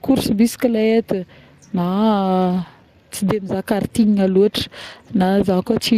course bicyclette na ˂hesitation˃ tsy tia mizaha carting lôtry, na za kô tsy,